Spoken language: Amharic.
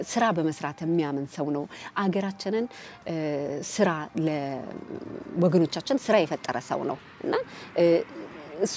ስራ በመስራት የሚያምን ሰው ነው። አገራችንን ስራ ለወገኖቻችን ስራ የፈጠረ ሰው ነው እና